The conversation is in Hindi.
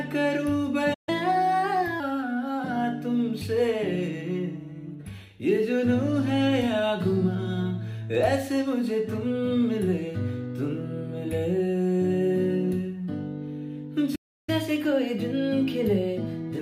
करूं बया तुमसे ये जुनू है या घुमा ऐसे मुझे तुम मिले कोई दिन खिले